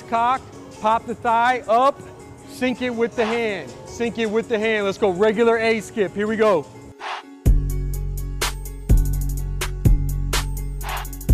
cocked, pop the thigh up, sync it with the hand. Sync it with the hand. Let's go regular A skip. Here we go.